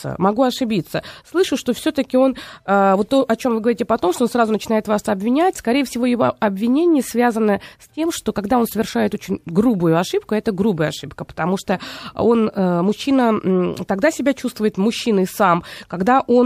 могу ошибиться. Слышу, что все-таки он, э, вот то, о чем вы говорите потом, что он сразу начинает вас обвинять, скорее всего, его обвинение связано с тем, что когда он совершает очень грубую ошибку, это грубая ошибка, потому что он, э, мужчина, тогда себя чувствует мужчиной сам, когда он